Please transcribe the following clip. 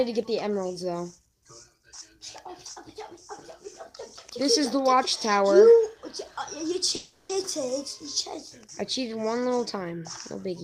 to get the emeralds, though. This is the watchtower. You, you cheated. You cheated. I cheated one little time. No biggie.